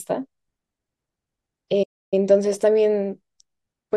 Entonces también pues